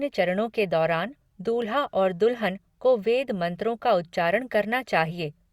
चरणों के दौरान दूल्हा और दुल्हन को वेद मंत्रों का उच्चारण करना चाहिए